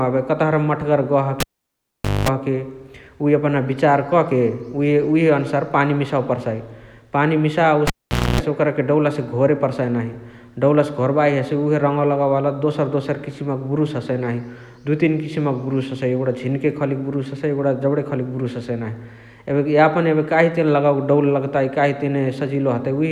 कतहर मठगर गहके गहके । उ यपना बिचार कके उहे अनुसार पानी मिसावे पर्साइ । पानी मिसा हसे ओकरके डौलसे घोरे पर्साइ नाही । डौलसे घोर्बाही हसे उहे रङवा लगावे वाला दोसर दोसर किसिमका बुरुश हसइ नाही । दुइ तीन किसिमक बुरुश हसइ एगुणा झिनिके खालीक बुरुश हसइ एगुणा जबणे खालीक बुरुश हसइ नाही । एबे यापन एबे काही तेने लगावके डौल लगताइ काही तेने सजिलो हतइ उहे